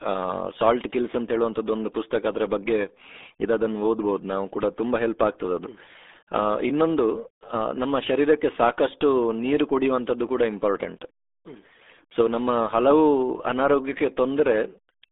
salt kills ಅಂತ ಹೇಳುವಂಥದ್ದು ಒಂದು ಪುಸ್ತಕ ಅದರ ಬಗ್ಗೆ ಇದನ್ನು ಓದ್ಬೋದು ನಾವು ಕೂಡ ತುಂಬ ಹೆಲ್ಪ್ ಆಗ್ತದೆ ಅದು ಇನ್ನೊಂದು ನಮ್ಮ ಶರೀರಕ್ಕೆ ಸಾಕಷ್ಟು ನೀರು ಕುಡಿಯುವಂಥದ್ದು ಕೂಡ ಇಂಪಾರ್ಟೆಂಟ್ ಸೊ ನಮ್ಮ ಹಲವು ಅನಾರೋಗ್ಯಕ್ಕೆ ತೊಂದರೆ